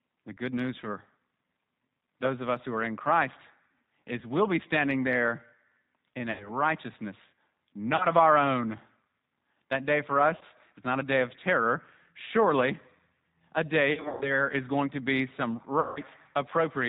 The good news for those of us who are in Christ is we'll be standing there in righteousness not of our own. That day for us is not a day of terror, surely a day where there is going to be some right, appropriate